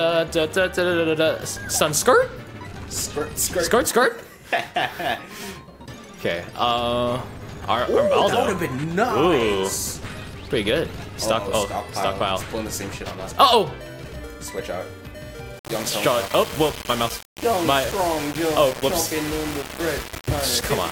skirt? Skirt, skirt. Skirt, okay, uh... Ar Ooh, Armaldo. That would've been nice! Ooh. Pretty good. Stock oh, stockpile. stockpile. It's pulling the same shit on us. Uh-oh! Switch out. Young strong. Shot. Oh, well, my mouse. Young my, strong Joe. Oh, whoops. On the bread, Come on,